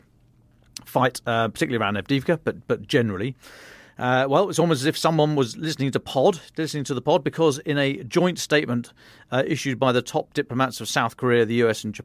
fight, uh, particularly around Avdiivka, but but generally. Uh, well, it's almost as if someone was listening to Pod, listening to the Pod, because in a joint statement uh, issued by the top diplomats of South Korea, the US, and